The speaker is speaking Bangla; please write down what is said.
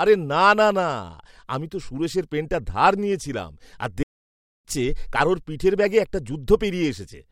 আরে না, না, না! আমি তো সুরেশের পেনটা ধার নিয়েছিলাম, আর হচ্ছে কারুর পিঠের ব্যাগে একটা যুদ্ধ পেরিয়ে এসেছে।